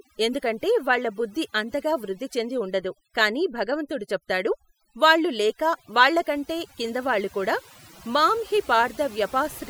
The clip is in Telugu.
ఎందుకంటే వాళ్ళ బుద్ధి అంతగా వృద్ధి చెంది ఉండదు కానీ భగవంతుడు చెప్తాడు, వాళ్ళు లేక వాళ్ళ కంటే కింద వాళ్ళు కూడా మాం హి పార్థ వ్యపాశ్రిత్య